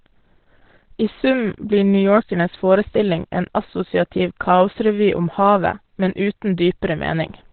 I sum blir newyorkernes forestilling en assosiativ kaosrevy om havet, men uten dypere mening.